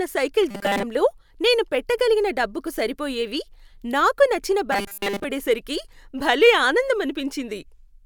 Cycle దుకాణంలో నేను పెట్టగలిగిన డబ్బుకు సరిపోయేవి, నాకు నచ్చిన బైక్స్ కనబడేసరికి భలే ఆనందమనిపించింది.